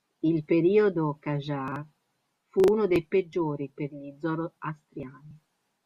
Il periodo Qajar fu uno dei peggiori per gli zoroastriani.